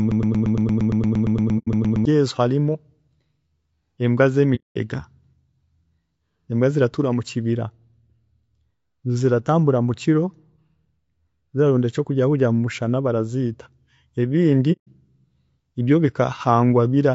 ezo harimu embwa zemishega, embwa ziratuura mukibira, ziratambura mukiro ziraronda ekyokurya habwokugira ngu mumushana baraziita, ebindi byo bikahangwa bira